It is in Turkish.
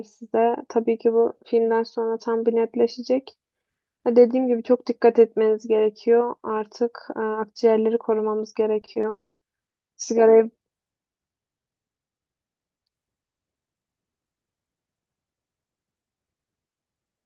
size. Tabii ki bu filmden sonra tam bir netleşecek. Ha, Dediğim gibi çok dikkat etmeniz gerekiyor. Artık e, akciğerleri korumamız gerekiyor. Sigarayı